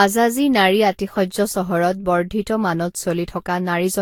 ৰাজাজী নাৰী আতিশয্য চহৰত বৰ্ধিত মানত চলি থকা নাৰীজনিত